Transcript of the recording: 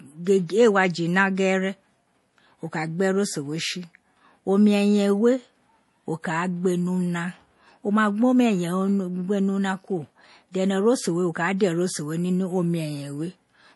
dede éé wa jina gbẹrẹ wo ka gbe erǫsọ we tsi omi ẹyạn we wo ka a gbe ni una wo ma gbe omi eyen. we ni una kuro then eroso ẹyạn we wo ka a da eroso we ni ni omi ẹyạn we,